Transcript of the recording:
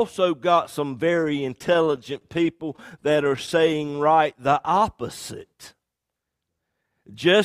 also got some very intelligent people that are saying right the opposite. Just